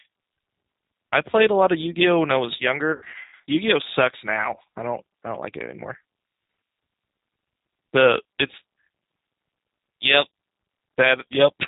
I played a lot of Yu-Gi-Oh when I was younger. Yu-Gi-Oh sucks now. I don't I don't like it anymore. The it's yep, that yep.